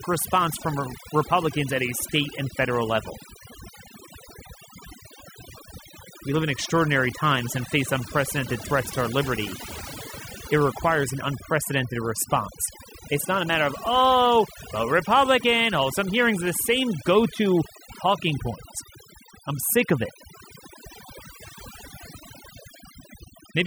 response from Republicans at a state and federal level. We live in extraordinary times and face unprecedented threats to our liberty. It requires an unprecedented response. It's not a matter of, oh, vote Republican, hold oh, some hearings, the same go to talking points. I'm sick of it. Maybe